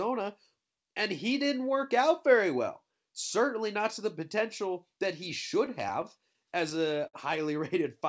Arizona, and he didn't work out very well. Certainly not to the potential that he should have as a highly rated